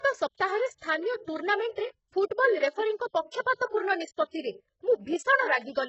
ସପ୍ତାହରେ ସ୍ଥାନୀୟ ଟୁର୍ଣ୍ଣାମେଣ୍ଟରେ ଫୁଟବଲ୍ ରେଫରୀଙ୍କ ପକ୍ଷପାତପୂର୍ଣ୍ଣ ନିଷ୍ପତ୍ତିରେ ମୁଁ ଭୀଷଣ ରାଗିଗଲି।